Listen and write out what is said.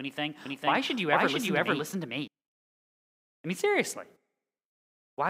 anything, why should you ever listen to me? I mean, seriously, why